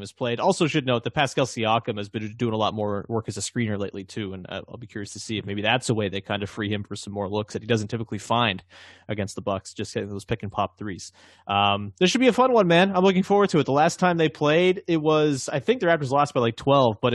is played. Also, should note that Pascal Siakam has been doing a lot more work as a screener lately too, and uh, I'll be curious to see if maybe that's a way they kind of free him for some more looks that he doesn't typically find against the Bucks. Just getting those pick and pop threes. Um, this should be a fun one, man. I'm looking forward to it. The last time they played, it was I think the Raptors lost by like 12, but